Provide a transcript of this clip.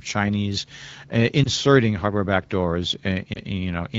Chinese uh, inserting hardware backdoors in, uh, in, you know